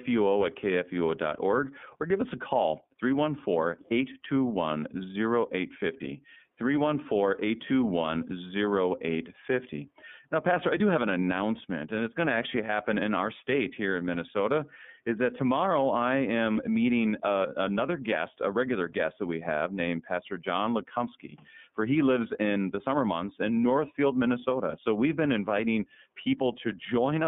kfuo at kfuo.org, or give us a call, 314 821 0850. 314-821-0850. Now, Pastor, I do have an announcement, and it's going to actually happen in our state here in Minnesota, is that tomorrow I am meeting uh, another guest, a regular guest that we have named Pastor John Lekumsky, for he lives in the summer months in Northfield, Minnesota. So we've been inviting people to join